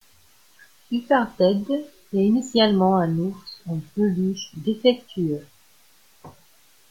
SuperTed est initialement un ours en peluche défectueux.